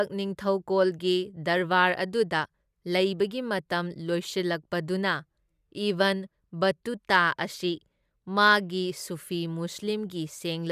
ꯅꯤꯡꯊꯧꯀꯣꯜꯒꯤ ꯗꯔꯕꯥꯔ ꯑꯗꯨꯗ ꯂꯩꯕꯒꯤ ꯃꯇꯝ ꯂꯣꯏꯁꯤꯜꯂꯛꯄꯗꯨꯅ, ꯏꯕꯟ ꯕꯠꯇꯨꯇꯥ ꯑꯁꯤ ꯃꯥꯒꯤ ꯁꯨꯐꯤ ꯃꯨꯁꯂꯤꯝꯒꯤ ꯁꯦꯡꯂꯕ